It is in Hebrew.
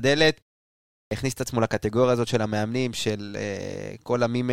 הדלת, הכניס את עצמו לקטגוריה הזאת של המאמנים, של אה, כל